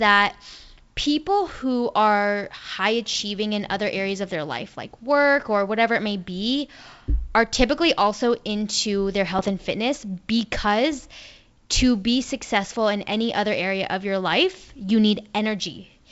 that people who are high achieving in other areas of their life, like work or whatever it may be, are typically also into their health and fitness because to be successful in any other area of your life, you need energy.